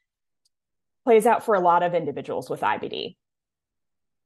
plays out for a lot of individuals with IBD.